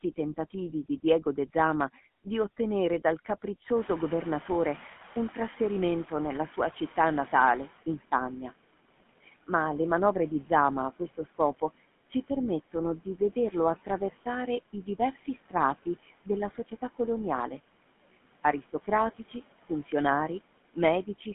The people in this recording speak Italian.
tentativi di Diego de Zama di ottenere dal capriccioso governatore un trasferimento nella sua città natale, in Spagna. Ma le manovre di Zama a questo scopo ci permettono di vederlo attraversare i diversi strati della società coloniale. Aristocratici, funzionari, medici,